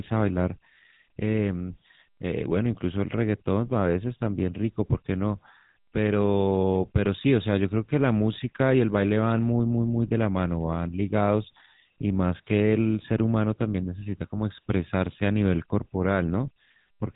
bailar em, eh, bueno, incluso el reggaetón a veces también rico, ¿por qué no? Pero, pero sí, o sea, yo creo que la música y el baile van muy, muy, muy de la mano, van ligados y más que el ser humano también necesita como expresarse a nivel corporal, ¿no? Porque